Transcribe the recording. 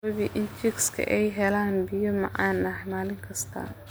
Hubi in chicks ay helaan biyo macaan maalin kasta.